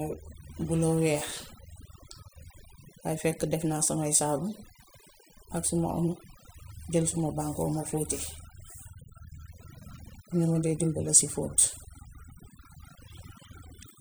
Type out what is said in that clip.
bulo weer dal di fekk def naa samay saabu ak sama omo, jël suma bànko ma fóotee. Looloo ma de dimbali si fóot.